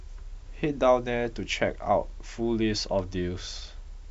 head down here to check out full list of deals